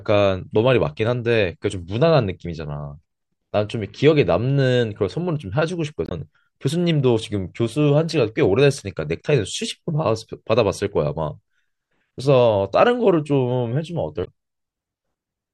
약간 너 말이 맞긴 한데 그 좀 무난한 느낌이잖아. 난 좀 기억에 남는 그런 선물을 좀 해주고 싶거든. 교수님도 지금 교수한 지가 꽤 오래됐으니까 넥타이는 수십 번 받았, 받아봤을 거야 아마. 그래서 다른 거를 좀 해주면 어떨까?